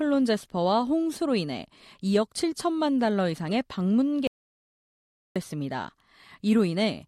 제스퍼와 홍수로 인해 2억 7천만 달러 이상의 방문객 취소됐습니다. 이로 인해